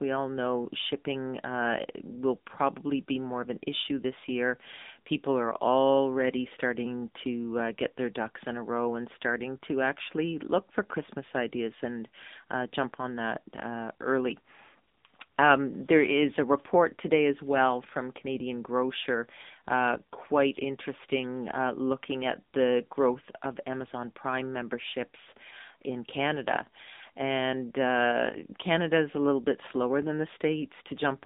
we all know, shipping uh, will probably be more of an issue this year. People are already starting to uh, get their ducks in a row and starting to actually look for Christmas ideas and uh, jump on that uh, early. Um, there is a report today as well from Canadian Grocer, uh, quite interesting, uh, looking at the growth of Amazon Prime memberships in Canada and uh, Canada is a little bit slower than the states to jump